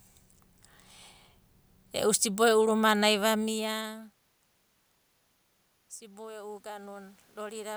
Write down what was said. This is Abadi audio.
- sibo e'u rumanai vamia, sibo e'u rorida